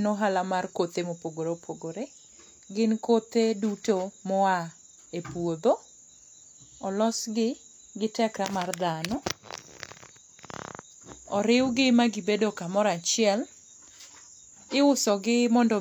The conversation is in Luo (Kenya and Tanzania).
ohala mar kothe ma opogore opogore, gin kothe duto ma oa e puodgo. Olosgi giteke mar dhano oriwgi ma gibedo kamoro achiel. Iusogi mondo